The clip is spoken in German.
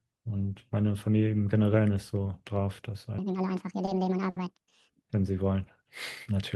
Und meine Familie im Generellen ist so drauf, dass halt eben alle einfach ihr Leben leben und arbeiten, wenn sie wollen. Natürlich